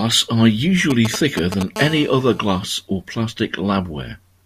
are usually thicker than any other glass or plastic lab-ware.